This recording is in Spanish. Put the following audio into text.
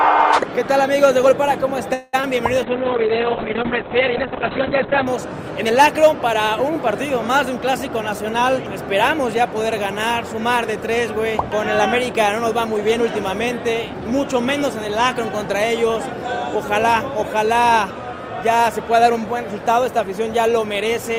tal amigos de Golpara? ¿Cómo están? Bienvenidos a un nuevo video. Mi nombre es Fier y en esta ocasión ya estamos en el Akron para un partido más de un clásico nacional. Esperamos ya poder ganar, sumar de tres, güey. Con el América no nos va muy bien últimamente, mucho menos en el Akron contra ellos. Ojalá, ojalá ya se pueda dar un buen resultado. Esta afición ya lo merece.